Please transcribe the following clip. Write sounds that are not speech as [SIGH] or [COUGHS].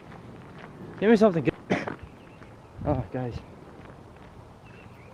Give me something oh, [COUGHS] guys.